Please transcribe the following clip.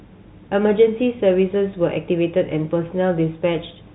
emergency services were activated and personnel dispatched